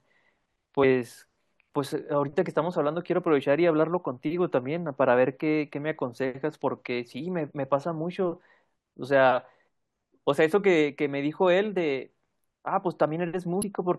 pues, pues eh, ahorita que estamos hablando, quiero aprovechar y hablarlo contigo también ah, para ver qué, qué me aconsejas, porque sí, me, me pasa mucho. O sea, o sea, eso que, que me dijo él de, ah, pues también eres músico, ¿por